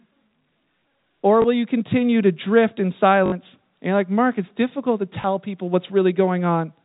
Or will you continue to drift in silence? And you're like, Mark, it's difficult to tell people what's really going on,